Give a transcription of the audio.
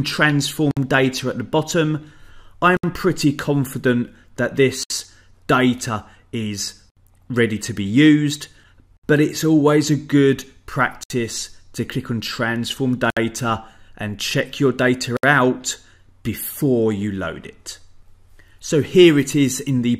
transform data at the bottom, I'm pretty confident that this data is ready to be used, but it's always a good practice to click on transform data and check your data out before you load it. So here it is in the